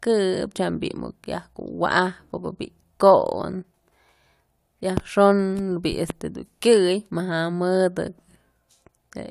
këp tyam bi'i muk yaj kuwa'ajpëbë bi'i kon yajxon bi'i este dun kyëy maja'a mëdëk